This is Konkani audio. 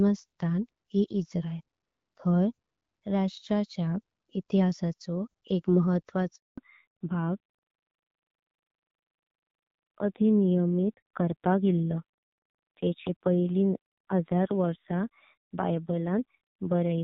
जन्मस्थान ही इस्त्रायेल तया राष्ट्राच्या। इतिहासाचो एक महत्वाचो भाग अधिनियमित करपाक। इल्लो जेंची पैली हजार वरसा बायबल लें बारायली